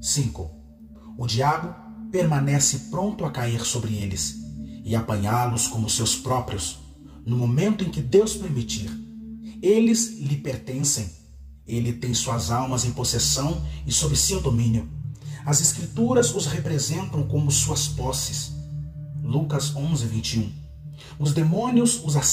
5. O diabo permanece pronto a cair sobre eles e apanhá-los como seus próprios, no momento em que Deus permitir. Eles lhe pertencem. Ele tem suas almas em possessão e sob seu domínio as Escrituras os representam como suas posses. Lucas 11, 21. Os demônios os